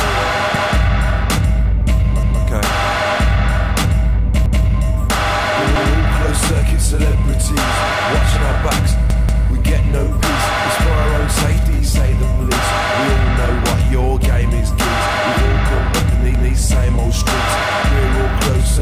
Okay. We're all closed circuit celebrities.